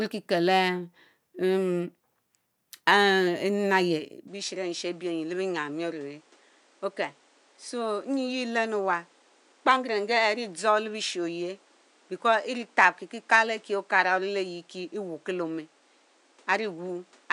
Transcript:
yie-orikikel mmm enena-eyie bishiren shi le binyam emiorr ayhee o'kel so enyi yie lenu ewa Akpangere-nge aridzor lebisin-oyie because eri-tarr Kikiekal Ekie Okara Orileyieki ewurrki le-ome Ariwnu